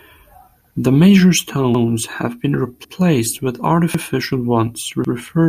The major stones have been replaced with artificial ones referred